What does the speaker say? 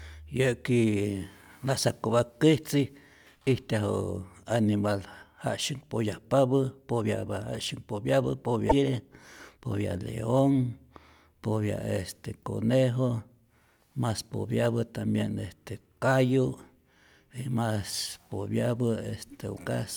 yä'ki nasakop'käsi ijtyaju animal janusyäk poyajpapä popyapä, janusyak popyapä tigre, popyapä leonh, popya este conejo, mas popyapä tambien este kayu', y mas popyapä este waka,